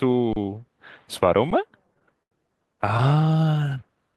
su, su aroma. Ah,